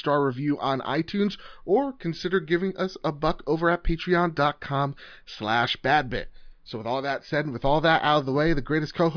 star review on iTunes or consider giving us a buck over at patreon.com slash badbit. So with all that said and with all that out of the way, the greatest co-host